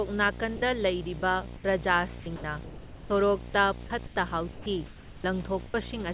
ꯅꯥꯀꯟꯗ ꯂꯩꯔꯤꯕ ꯄ꯭ꯔꯖꯥꯁꯤꯡꯅ ꯁꯣꯔꯣꯛꯇ ꯐꯠꯇ ꯍꯥꯎꯊꯤ ꯂꯪꯊꯣꯛꯄꯁꯤꯡ